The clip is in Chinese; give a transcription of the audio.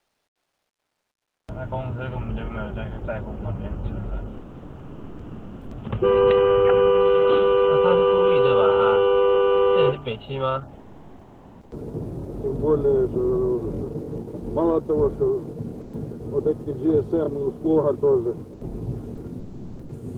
在公司根本就没有在在乎我面子。他是故意的吧？这里是北汽吗？вот эти GSM и услуга ну, тоже.